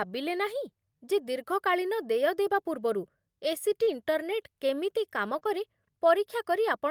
ଭାବିଲେନାହିଁ, ଯେ ଦୀର୍ଘକାଳୀନ ଦେୟ ଦେବା ପୂର୍ବରୁ ଏ.ସି.ଟି. ଇଣ୍ଟରନେଟ୍ କେମିତି କାମ କରେ ପରୀକ୍ଷା କରି